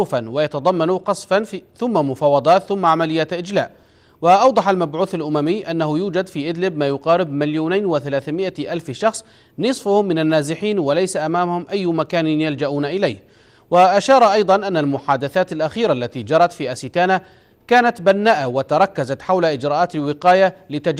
ويتضمن قصفا في ثم مفاوضات ثم عمليات إجلاء وأوضح المبعوث الأممي أنه يوجد في إدلب ما يقارب مليونين وثلاثمائة ألف شخص نصفهم من النازحين وليس أمامهم أي مكان يلجؤون إليه وأشار أيضا أن المحادثات الأخيرة التي جرت في أسيتانا كانت بناءة وتركزت حول إجراءات الوقاية لتجنب